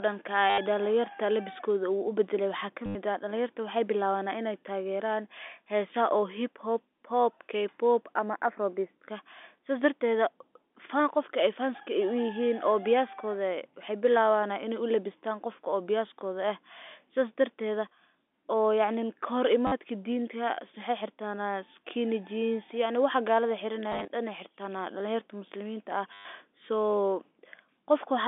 modern ka ah uu dhalin yarta labiskooda u baddalay, waxaa kamid ah, dhalin yarta waxey billawanaa iney tageraan hesaha hip-hop, kepop ama afro-beat . Saas darteeda ,fan qofki ay fanska u yihiin oo biyaskooda eh waxey billawanaa iney u labistaan qofka oo biyaskooda eh, sidaas darteeda oo yacni kahor imaadka diinta waxey xirtanaa skinny-jeans yacni waxa galada xiranayeen dhan ayey xirtanaa dhalin yarta musliminta ah ,so ,qofka waxaad